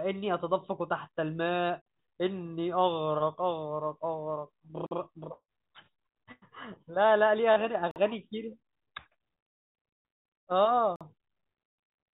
إني أتدفق تحت الماء إني أغرق أغرق أغرق بر بر لا لا ليه أغاني أغاني كتير آه